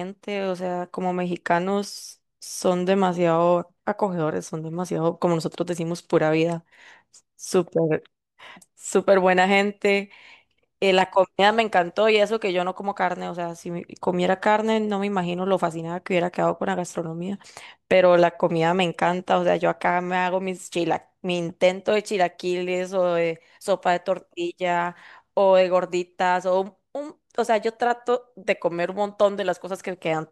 gente, o sea, como mexicanos son demasiado acogedores, son demasiado, como nosotros decimos, pura vida, súper, súper buena gente. Eh, la comida me encantó y eso que yo no como carne, o sea, si me- comiera carne no me imagino lo fascinada que hubiera quedado con la gastronomía, pero la comida me encanta, o sea, yo acá me hago mis chila, mi intento de chilaquiles o de sopa de tortilla o de gorditas o un, un- o sea, yo trato de comer un montón de las cosas que me quedan